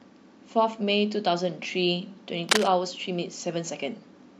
fourth May two thousand three twenty two hour three min seven second